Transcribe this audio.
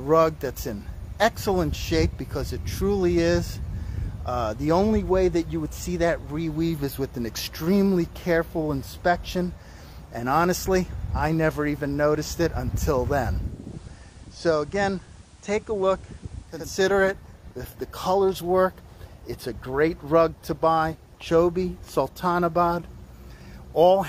rug that's in excellent shape because it truly is. Uh, the only way that you would see that reweave is with an extremely careful inspection. And honestly, I never even noticed it until then. So again, take a look, consider it. If the colors work, it's a great rug to buy. Chobi, Sultanabad, all